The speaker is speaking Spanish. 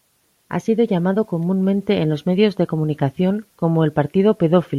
Ha sido llamado comúnmente en los medios de comunicación como el "partido pedófilo".